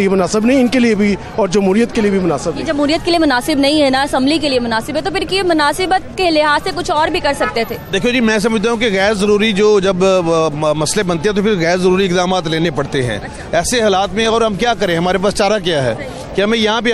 لیے مناسب نہیں ان کے لیے بھی اور جمہوریت کے لیے بھی مناسب نہیں جمہوریت کے لیے مناسب نہیں ہے نا اسمبلی کے لیے مناسب ہے تو پھر مناسبت کے لحاظ سے کچھ اور بھی کر سکتے تھے دیکھو جی میں سمجھتا ہوں کہ غیر ضروری جو جب مسئلے بنتے ہیں تو پھر غیر ضروری اقدامات لینے پڑتے ہیں ایسے حالات میں اور ہم کیا کریں ہمارے پاس چارہ کیا ہے کہ ہمیں یہاں پہ